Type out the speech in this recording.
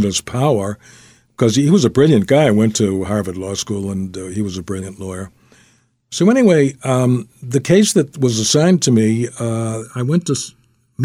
power because he was a brilliant guy. I went to Harvard Law School and uh, he was a brilliant lawyer. So, anyway, um, the case that was assigned to me, uh, I went to